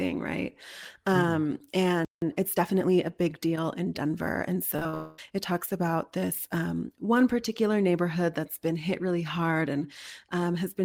thing, right? mm-hmm. Um, and it's definitely a big deal in Denver. And so it talks about this um, one particular neighborhood that's been hit really hard and um, has been